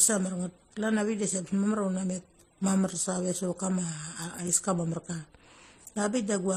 ia mer nget klan avik de se abas mamer ia una met mamar save sevet kama aiska mamer ka. Abik da guang